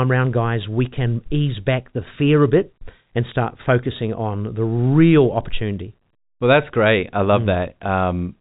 round, guys, we can ease back the fear a bit and start focusing on the real opportunity. Well, that's great. I love mm. that. Um,